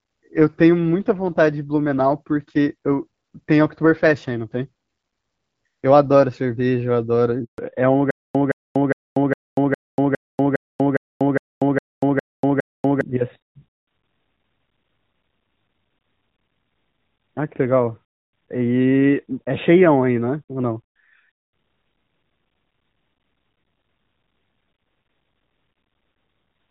Eu tenho muita vontade de Blumenau porque eu tem Oktoberfest aí, não tem? Eu adoro cerveja, eu adoro. Então, é um lugar E assim- Ah, que legal. E é cheião aí, né? Ou não?